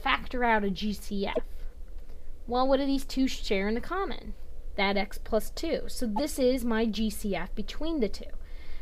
factor out a GCF. Well, what do these two share in the common? That x plus 2. So this is my GCF between the two.